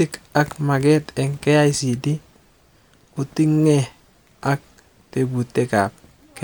ak maget eng KICD kotingee ak tebutikab